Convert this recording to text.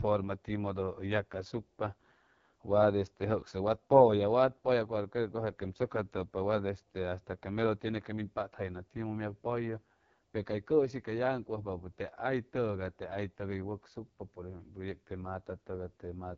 forma tío modo uy yaccasucpa wad este jesó wa poya wad poya cualquier cosa que ém tsocja to pauad asta que tiene quem pat jayt tío min a peyt peca tichi ca yagncugajpapo te ay togay i ay togay teb uy watsucpa por ejemplo yobo yebo mata togay mata